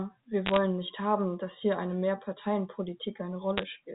wir wollen nicht haben, dass hier eine Mehrparteienpolitik eine Rolle spielt.